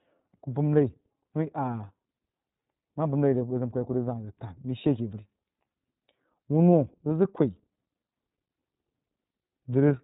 kuh bəm lai wui ahh nmah bəm lai rig bəg zəm koh yai kuh zəg zagh mzəg tam minj she ake veri whno rig zəg kwoi zəg rig